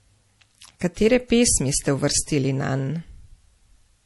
Katere pesmi ste uvrstili nanj?